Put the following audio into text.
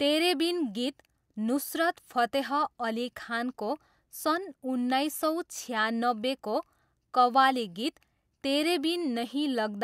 तेरे बिन' गीत नुसरत फतेह अली खानको सन् उन्नाइस सौ छियानब्बेको को कव्वाली गीत 'तेरे बिन नहीं लग्दा'